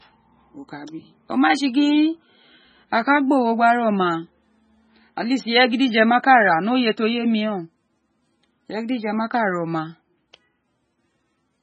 wo kabí omma tsí gin a ka gba ogho gba ra oma ireye grdije ma ka ra ni oxe to ye mí réèn o ireye gidye ma ka ra oma